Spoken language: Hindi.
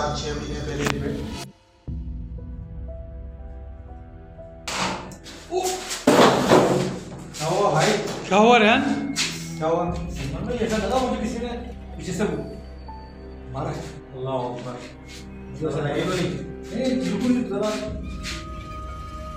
चार छः महीने पहले में क्या हुआ रेहन क्या हुआ ये ऐसा लगा मुझे किसी ने पीछे से मारा अल्लाह अकबर मुझे ऐसा लगे तो नहीं नहीं बिल्कुल जरा